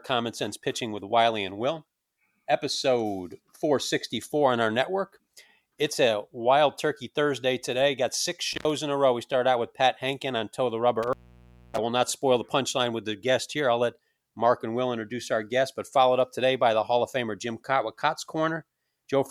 Common Sense Pitching with Wiley and Will, episode 464 on our network. It's a wild turkey Thursday today. Got six shows in a row. We start out with Pat Hankin on Toe the Rubber will not spoil the punchline with the guest here. I'll let Mark and Will introduce our guest, but followed up today by the Hall of Famer Jim Kaat with Kaat's Corner Joe